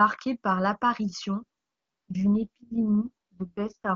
marqué par l'apparition d'une épidémie de peste à